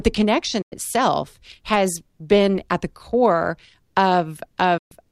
the connection itself has been at the core of of